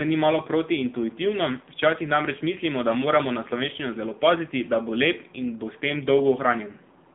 zveni malo protiintuitivno, včasih namreč mislimo, da moramo na slovenščino zelo paziti, da bo lep in bo s tem dolgo ohranjen ...